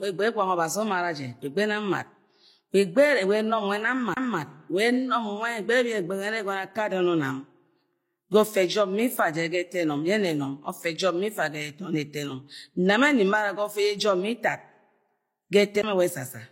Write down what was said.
nwẹ ẹgbẹ gwangẹ ọbazi umara jẹ ula ẹgbẹ nani mat. wa ẹgbẹ ẹnọm nam mat ula ẹnọm nwẹ ẹgbẹ ẹgbẹgẹ nwẹ ẹrẹ ẹgọnọ akẹ adọn ọnnẹ am ga ọfẹ jọb ma ifa jẹ ga ẹtọ ẹnọm. yẹ ẹna ẹnọm ọfẹ jọb ma ifa ga et-ẹtọ ẹnọm nẹmẹ ni mara of ẹjẹ jọb ma itat ga ẹtọ ẹnọm ẹsa sa